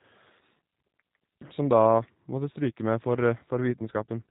Som da måtte stryke med for for vitenskapen.